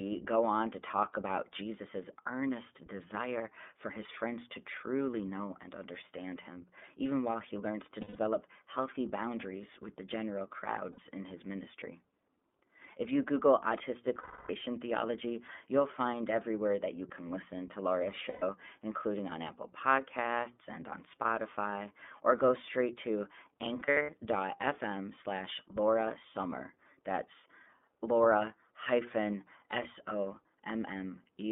we go on to talk about Jesus' earnest desire for his friends to truly know and understand him, even while he learns to develop healthy boundaries with the general crowds in his ministry. If you Google autistic liberation theology, you'll find everywhere that you can listen to Laura's show, including on Apple Podcasts and on Spotify, or go straight to anchor.fm slash Laura Sommer. That's Laura hyphen S O M M E